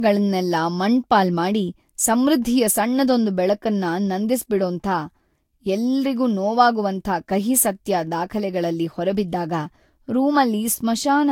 ಭರವಸೆಗಳ್ನೆಲ್ಲ ಮಣ್ಣ್‌ಪಾಲ್ ಮಾಡಿ, ಸಮೃದ್ಧಿಯ ಸಣ್ಣದೊಂದ್‌ ಬೆಳಕನ್ನು ನಂದಿಸ್ಬಿಡೋಂಥ, ಎಲ್ರಿಗೂ ನೋವಾಗುವಂಥ ಕಹಿ ಸತ್ಯ ದಾಖಲೆಗಳಲ್ಲಿ ಹೊರಬಿದ್ದಾಗ ರೂಮಲ್ಲಿ ಸ್ಮಶಾನ